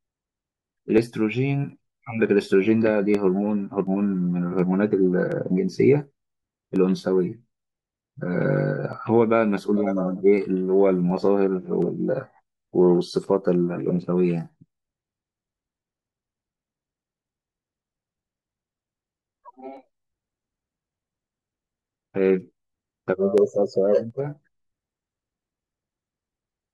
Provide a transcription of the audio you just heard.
الاستروجين عندك الاستروجين ده ليه هرمون هرمون من الهرمونات الجنسيه الانثويه آه، هو بقى المسؤول يعني عن ايه اللي هو المظاهر وال- والصفات ال- الأنثوية يعني آه، طب أجي أسأل سؤال أنت